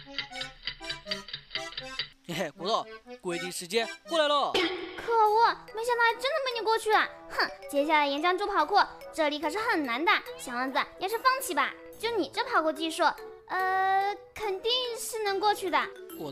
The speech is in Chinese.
嘿嘿，果冻，规定时间过来了。可恶，没想到还真的被你过去了。哼，接下来岩浆珠跑酷，这里可是很难的。小王子，还是放弃吧，就你这跑酷技术，呃，肯定是能过去的。果